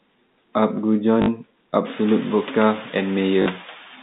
Apgujeong Absolut Vodka and Mayer